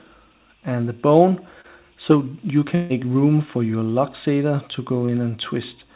and the bone so you can make room for your luxator to go in and twist.